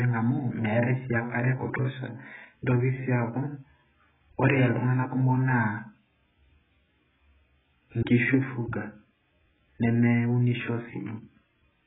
oleng amu meetay sii enkare e kutosha nitoki sii aaku ore iltung'anak kumok naa inkishu ifuga nemeunisho sii.